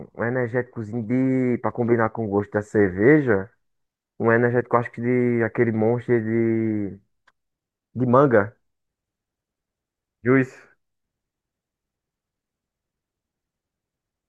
um energéticozinho de, pra combinar com o gosto da cerveja. Um energético, acho que de aquele monstro de, de manga. juice.